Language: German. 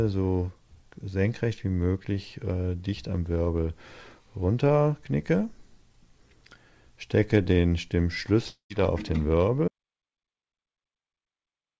so senkrecht wie möglich äh, dicht am Wirbel runterknicke. Stecke den Stimmschlüssel wieder auf den Wirbel